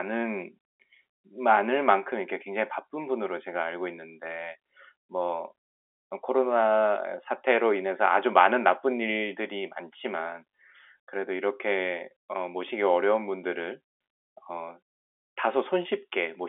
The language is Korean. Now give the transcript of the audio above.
않은 많을 만큼 이렇게 굉장히 바쁜 분으로 제가 알고 있는데 뭐 코로나 사태로 인해서 아주 많은 나쁜 일들이 많지만 그래도 이렇게 어, 모시기 어려운 분들을 어, 다소 손쉽게